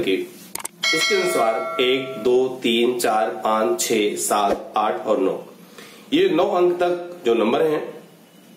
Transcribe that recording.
के उसके अनुसार एक दो तीन चार पांच छह सात आठ और नौ ये नौ अंक तक जो नंबर हैं